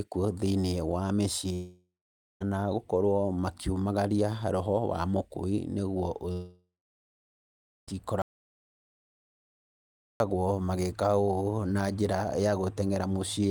gĩkuo thĩinĩ wa mĩciĩ kana gũkorwo makĩumagaria roho wa mũkui nĩguo cikoragwo. makoragwo magĩka ũũ na njĩra ya gũtengera mũciĩ